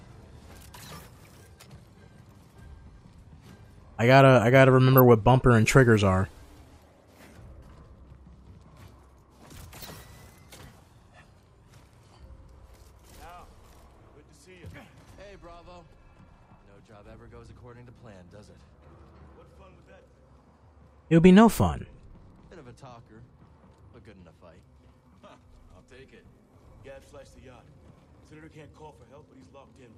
I gotta, I gotta remember what bumper and triggers are. It would be no fun.